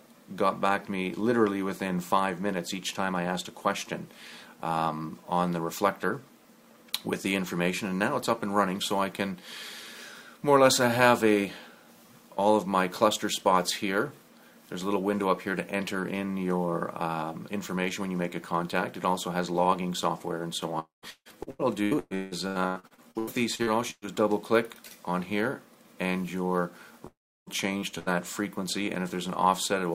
got back to me literally within five minutes each time I asked a question um, on the reflector with the information. And now it's up and running, so I can more or less I have a all of my cluster spots here. There's a little window up here to enter in your um, information when you make a contact. It also has logging software and so on. But what I'll do is uh, with these here, all you do is double click on here and your change to that frequency and if there's an offset it will